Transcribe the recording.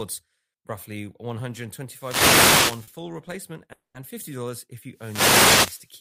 Roughly $125 for one full replacement and $50 if you only replaced